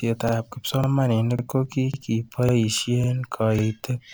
ab kipsomanik ko kikipoishe kaitetet